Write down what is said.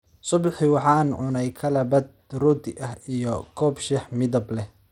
Subixii waxa aan cunay kala badh rooti ah iyo koob shaah midab leh